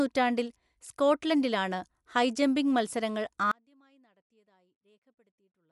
നൂറ്റാണ്ടിൽ സ്‌കോട്ട്‌ലൻഡിലാണ് ഹൈജമ്പിംഗ് മത്സരങ്ങൾ